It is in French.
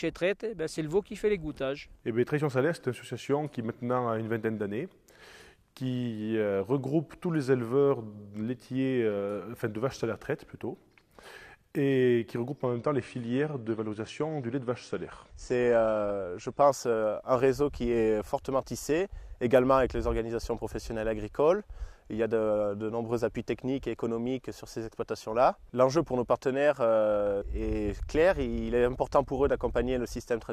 est traite, eh ben, c'est le veau qui fait les goûtages. Et eh bien, c'est une association qui maintenant a une vingtaine d'années qui euh, regroupe tous les éleveurs laitiers, euh, enfin de vaches salaires traites traite plutôt, et qui regroupe en même temps les filières de valorisation du lait de vache salaire. C'est, euh, je pense, un réseau qui est fortement tissé, également avec les organisations professionnelles agricoles. Il y a de, nombreux appuis techniques et économiques sur ces exploitations-là. L'enjeu pour nos partenaires est clair. Il est important pour eux d'accompagner le système